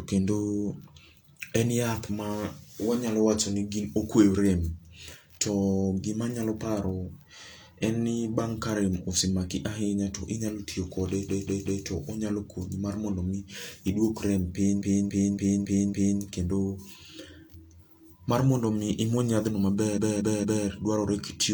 kendo en yath ma wanyalo wachoni okweyo rem. To gima anyalo paro en ni, bang' ka rem osemaki ahinya to inyalo tiyo kode, to onyalo konyi mar mondo omi iduok rem piny. Kendo mar mondo omi imuony yadhno maber, dwarore kitiyo